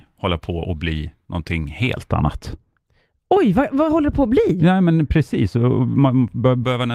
håller på att bli någonting helt annat. Oj, vad, vad håller det på att bli? Nej, men precis. Man behöver